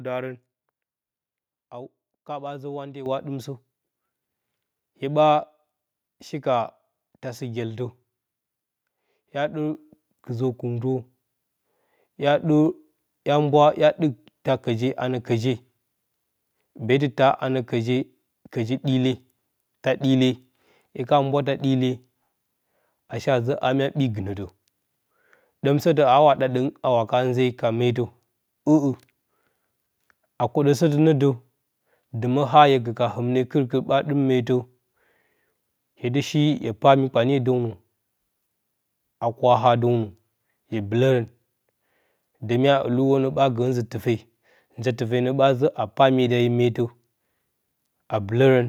hwoɗarən au, ka ɓaa zə wante wa ɗəmsə, hya ɓaa shika taa sipls-gyeltə hya ɗɨm kɨzə-kungtə, hya ɗər, hya mbwa, aya ɗɨk taa kəje a nə kəje, beetɨ taa anə kəje, kəji ɗɨle, taa ɗɨle, hye ka mbua taa ɗɨle a shee zə a mya ɓi gɨnətədə, ɗəm sətə a wa ɗa ɗəng a waka nze ke meet ə'ə a kwoɗəsətə nə də, ɗə mə har hye gəka hɨmne kɨrkɨr, ɓə ɗɨm meetə, hye dɨ shi a pag mi- kpanye dəwnə a hwa kwawa dəwnə hye bɨlərən də mya hu wonə ɓa gə nzə tɨpe, nzə-tɨfenə ɓaa zə a paa mye da yo meetə a bɨlərə,